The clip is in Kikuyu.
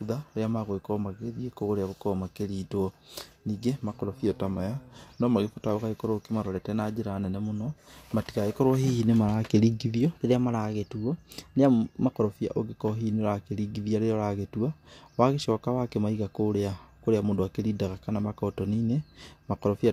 rĩrĩa magũgĩkirwo magĩgĩthii kũrĩa gũkorwo makĩrindwo. Ningĩ makorobia ta maya no magĩbataraga ũgagĩkorwo ũkĩmarorete na njĩra nene mũno matigagĩkorwo hihi nĩ marakĩringithio rĩrĩa maragĩtuwo nĩamu makorobia ũngĩkorwo hihi nĩ ũrakĩringithia rĩrĩa ũragĩtua wagĩcoka wakĩmaiga kũrĩa, kũrĩa mũndũ akĩrindaga kana makotoni-inĩ makorobia